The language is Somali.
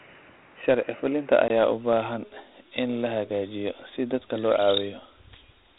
Sharci fulinta ayaa u baahan in la hagaajiyo si dadka loo caawiyo.